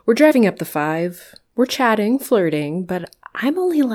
we're driving up the five. We're chatting, flirting, but I'm only